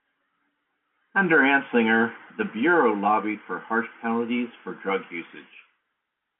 Under Anslinger, the bureau lobbied for harsh penalties for drug usage.